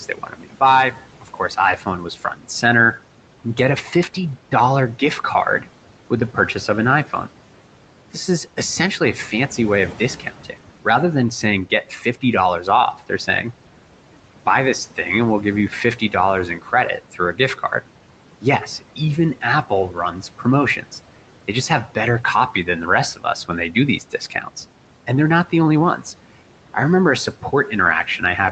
they wanted me to buy. Of course, iPhone was front and center. And get a $50 gift card with the purchase of an iPhone. This is essentially a fancy way of discounting. Rather than saying get $50 off, they're saying buy this thing and we'll give you $50 in credit through a gift card. Yes, even Apple runs promotions. They just have better copy than the rest of us when they do these discounts. And they're not the only ones. I remember a support interaction I had